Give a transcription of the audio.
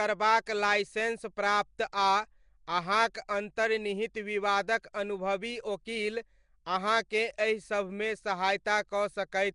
करबाक लाइसेंस प्राप्त आ अहाँक अन्तर्निहित विवादक अनुभवी ओकील अहाँकेँ एहि सभमे सहायता कऽ सकैत